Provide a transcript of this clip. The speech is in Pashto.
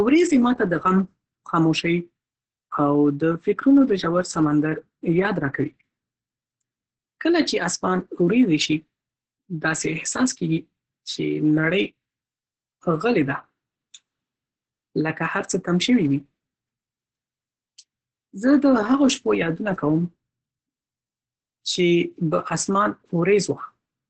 وريځې ما ته د غم، خاموشۍ، او د فکرونو د ژور سمندر یاد راکوي. کله چې آسمان وريځي شي، داسې احساس کېږي چې نړۍ غلې ه ده، لکه هر څه تم شوي وي. زه د هغو شپو یادونه کوم چې به آسمان وریځ و.